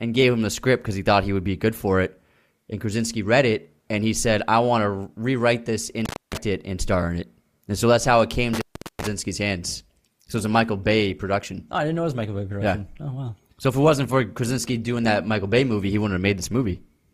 and gave him the script because he thought he would be good for it, and Krasinski read it and he said, "I want to rewrite this and it and star in it," and so that's how it came Krasinski's hands. So it's a Michael Bay production. Oh, I didn't know it was Michael Bay production. Yeah. Oh wow. So if it wasn't for Krasinski doing that Michael Bay movie, he wouldn't have made this movie.